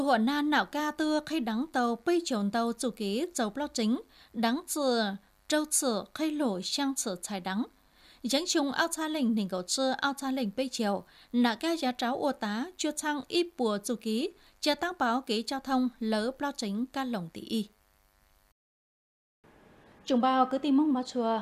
họ na nạo ca tưa khi đắng tàu bây trồn tàu chủ ký dấu báo chính, đắng trở, trâu trở khi lộ sang trở chai đắng, Giáng chung ao ta lình nình gầu chơ ao ta lình bây chiều, nạ ca giá tráo ua tá chưa thăng ít bùa chủ ký, chả tăng báo ký giao thông lỡ bao chính ca lồng tỷ y. Chúng bao cứ tìm mong mà chùa,